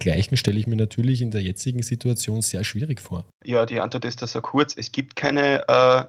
dergleichen stelle ich mir natürlich in der jetzigen Situation sehr schwierig vor. Ja, die Antwort ist da sehr kurz. Es gibt keine äh, Tests,